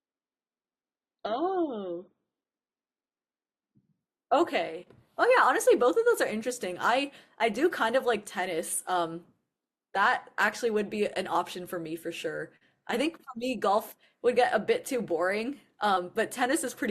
Oh, okay. Oh yeah, honestly, both of those are interesting. I I do kind of like tennis. Um, That actually would be an option for me for sure. I think for me, golf would get a bit too boring, um, but tennis is pretty